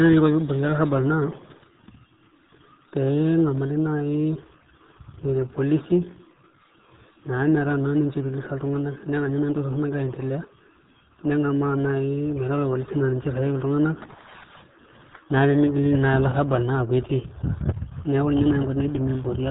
eniko pee iboori olarabal naa pee engamari nai ilpolisi naa metaa naa ninche iltulisa iltunganak, enetaa ninye nai entoki nagira aiendelea nengama nai metaa ilpolisi naa niche oitasheiki iltunganak naa piimigil naa olarabal naa aaku etii neeku ninye nai enkoitoi naidimi aiborie